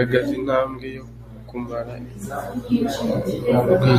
intambwe yo kumara